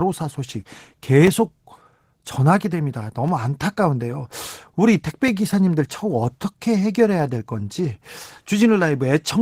소식 계속 전하게 됩니다. 너무 안타까운데요. 우리 택배 기사님들 처우 어떻게 해결해야 될 건지 주진우 라이브